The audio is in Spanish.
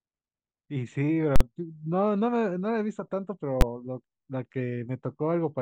Y sí, pero tú- no, no, me no la he visto tanto, pero lo, la que me tocó algo